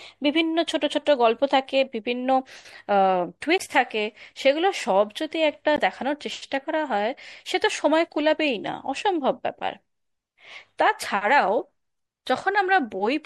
বিভিন্ন ছোট ছোট গল্প থাকে বিভিন্ন টুইস্ট থাকে সেগুলো সব যদি একটা দেখানোর চেষ্টা করা হয় সে তো সময় কুলাবেই না অসম্ভব ব্যাপার তাছাড়াও যখন আমরা বই